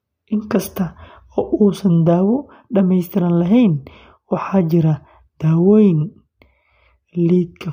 Inkasta oo uusan daawo dhammaystiran lahayn, waxaa jira daawooyin lidka